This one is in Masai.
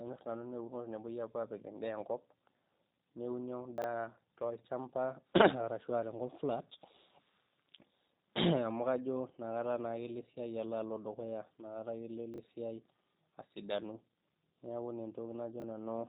nanyor nanu neunore napoi apuo apik endaa enkop, neuni endaa tolchamba arashua tenkop flat, amu kajo nakata naake elo esiai ala alo dukuya. Nakata ake elo esiai asidanu. Neeku ina entoki najo nanu